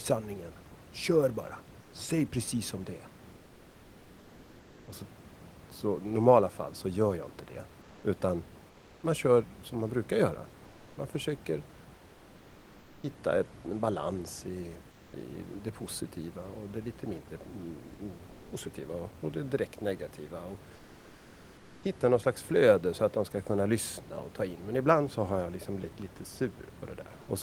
sanningen. Kör bara. Säg precis som det är. Och så, så normala fall så gör jag inte det utan man kör som man brukar göra. Man försöker hitta ett, en balans i, i det positiva och det lite mindre mm, positiva och det direkt negativa. Och hitta någon slags flöde så att de ska kunna lyssna och ta in. Men ibland så har jag liksom blivit lite sur på det där och så